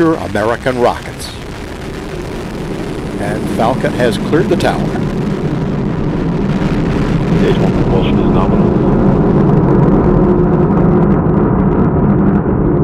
American rockets. And Falcon has cleared the tower. Stage one propulsion is nominal.